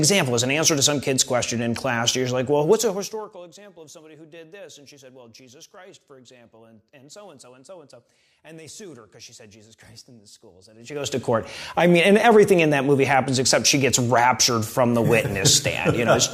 example, as an answer to some kid's question in class. She was like, "Well, what's a historical example of somebody who did this?" And she said, "Well, Jesus Christ, for example, and and so and so and so and so." And they sued her because she said Jesus Christ in the schools, and she goes to court. I mean, and everything in that movie happens except she gets raptured from from the witness stand. You know, it's